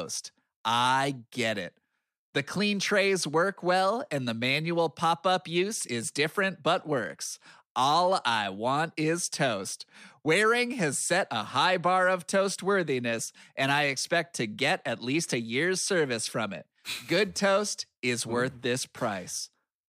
toast. I get it. The clean trays work well, and the manual pop up use is different but works. All I want is toast. Waring has set a high bar of toast worthiness, and I expect to get at least a year's service from it. Good toast is hmm. worth this price.